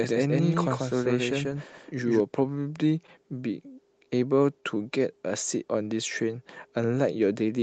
that's any consolation you'll probably be able to get A seat on these trains unlike your daily